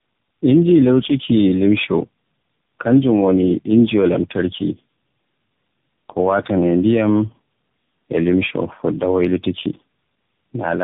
Inji lauccuki limsho, kanjum woni injiwa lamtarki ko wataane ndiyam e limsho fuɗɗa waylitinki naa